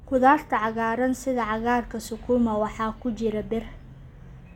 Khudaarta cagaaran sida cagaarka sukuma waxaa ku jira bir.